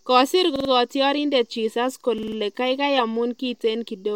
Kosir katyarindet Jesus kole kaikai amun kiten kidogo